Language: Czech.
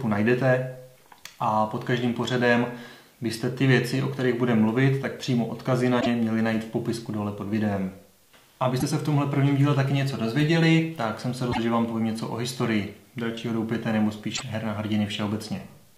najdete a pod každým pořadem byste ty věci, o kterých budeme mluvit, tak přímo odkazy na ně měli najít v popisku dole pod videem. Abyste se v tomhle prvním díle taky něco dozvěděli, tak jsem se rozhodl, že vám povím něco o historii dračího doupěte nebo spíš her na hrdiny všeobecně.